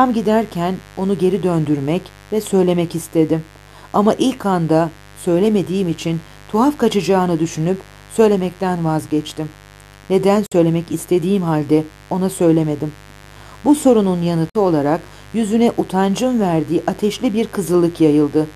Tam giderken onu geri döndürmek ve söylemek istedim. Ama ilk anda söylemediğim için tuhaf kaçacağını düşünüp söylemekten vazgeçtim. Neden söylemek istediğim halde ona söylemedim. Bu sorunun yanıtı olarak yüzüne utancın verdiği ateşli bir kızılık yayıldı.